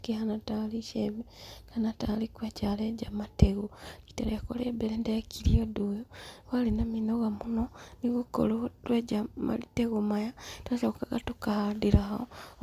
kĩhana tarĩ icembe, kana tarĩ kwenja arenja mategũ. Rita riakea rĩa mbere ndekire ũndũ ũyũ, warĩ na mĩnoga mũno, nĩ gukorwo twenja mategũ maya, twacokaga tũkahandĩra ho,